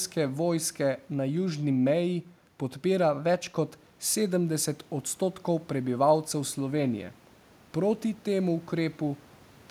vojske na južni meji podpira več kot sedemdeset odstotkov prebivalcev Slovenije, proti temu ukrepu